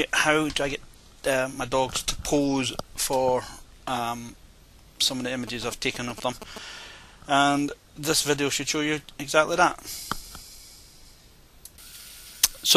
how do I get uh, my dogs to pose for um, some of the images I've taken of them and this video should show you exactly that. So